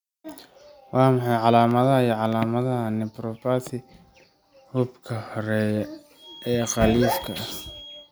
Waa maxay calaamadaha iyo calaamadaha nephropathy xuubka hoose ee khafiifka ah?